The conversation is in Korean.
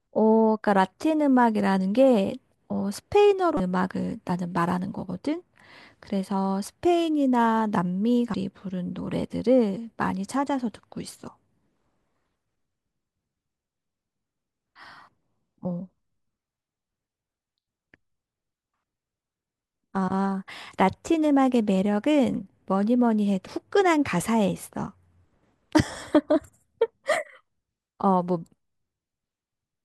어, 그러니까 라틴 음악이라는 게 어, 스페인어로 음악을 나는 말하는 거거든. 그래서 스페인이나 남미 가수들이 부른 노래들을 많이 찾아서 듣고 있어. 어. 아, 라틴 음악의 매력은 뭐니 뭐니 해도 후끈한 가사에 있어. 어, 뭐,